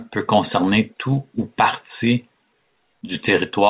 peut concerner tout ou partie du territoire